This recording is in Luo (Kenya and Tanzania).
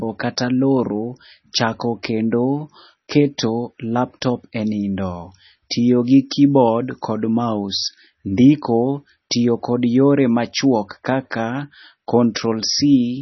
kata loro chako kendo keto laptop e nindo. Tiyo kod kibod kod maos. Ndiko tiyo kod yore machuok kaka Control C,